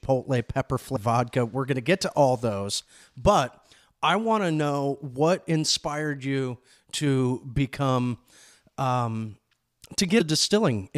Chipotle Pepper Flavored Vodka. We're going to get to all those, but I want to know what inspired you to become, um, to get distilling